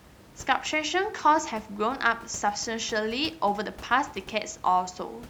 cost have gone up substantially over the past decades or so